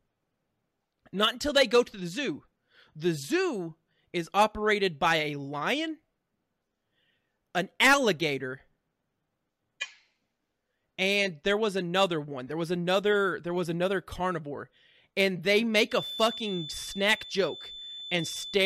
Not until they go to the zoo. The zoo is operated by a lion an alligator and there was another one there was another there was another carnivore and they make a fucking snack joke and stare